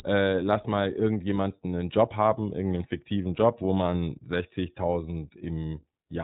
äh, lass mal irgendjemanden einen Job haben, irgendeinen fiktiven Job, wo man 60.000 im Jahr